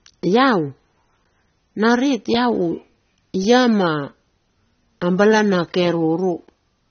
lau narit iau ia ma abala na ke ruru,